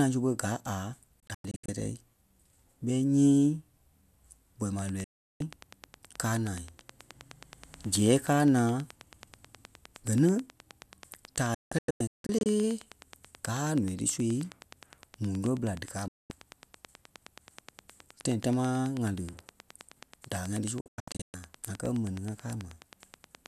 su ɓé gaa a daa-lee kɛ́tɛ ɓɛi nyii boi-ma lɔ̀ii kaa naa. Zeɛ̂ɛ kaa naa, gɛ ni taa pɛpɛlɛɛi-ŋai kélee gáa nɔii ti sui ŋuŋ tɔɔ ɓela díkaa Tãi tamaa ŋa lí daa-ŋai tí su a tɛɛ ŋa a kɛ́ mɛni ŋ́aa kaa ma